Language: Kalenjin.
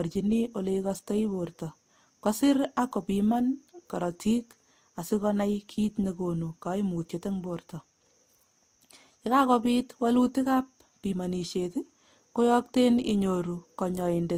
iborchini ole ikostoi borta, kosir ak kopiman korotik asi konai kiit ne konu kaimutiet eng borta, ye kakobit walutikab pimonisiet ii, koyokten inyoru konyoindet